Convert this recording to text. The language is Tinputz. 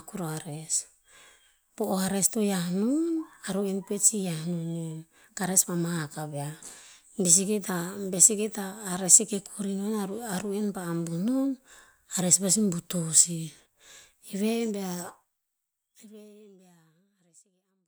kuruh a res. Pa'eh a res to mak non, a ru'en hia no nen, ke res pah mahak ka viah. Be seke hikta be- be seke hikta, a res seke kori non a- a ru'en pa ambuh non, a res pasi buto sih. Ru'en via- ru'en via a res seke ambuh